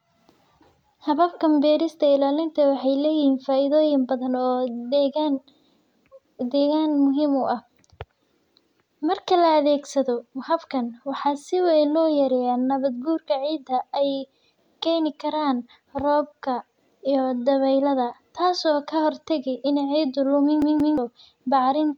Hawabka barista ila linta waxay layihin faidoyin badan oo daganka dagan muhiim u ah, marki la adgsadoh habkan waxaa siwan loo goriya nawad gurka cida ayay ganiran roobka iyo dawal lahad taasi oo ka hortagi in cida luminikartoh macrita,